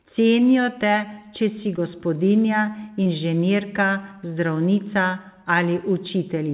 Cenijo te, če si gospodinja, inženirka, zdravnica ali učiteljica.